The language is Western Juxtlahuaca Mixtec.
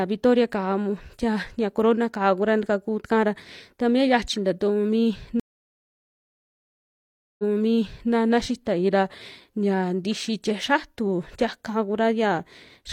victoria'ka un tia ya corona kaa kura ta kaku taka ra, ta mia xiachi ntatuu mi nana xitai ra yan tixi tie xiatu tiaka kuara ya